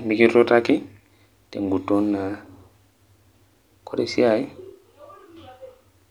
mikituutaki, teguton naa. Kore si ai,